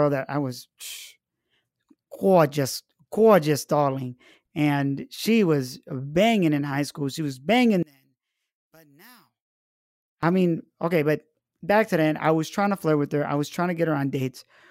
that I was gorgeous, gorgeous, darling, and she was banging in high school. She was banging then, but now, I mean, okay, but back to that, I was trying to flirt with her. I was trying to get her on dates.